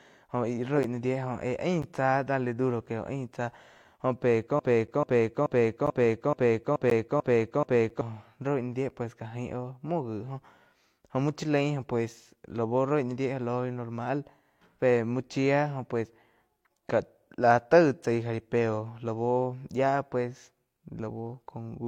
jóh íh roi ná dié jóh én ain tsá gá dale duro que óh ain tzá jó é cóh roi ná die gi gá gain óh muo ná oh jo muo chá lain pues la bu roi na dié loi normal pe muo chía pues ka taig chai jaripeo la bú yía pues lau con